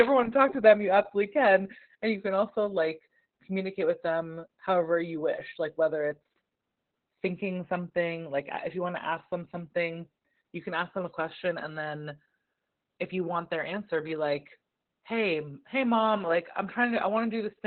ever want to talk to them, you absolutely can. And you can also like communicate with them however you wish, like whether it's thinking something, like if you want to ask them something, you can ask them a question and then if you want their answer, be like, "Hey, hey mom, like I'm trying to I want to do this thing.